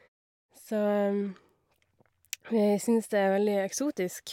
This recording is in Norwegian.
Så vi syns det er veldig eksotisk.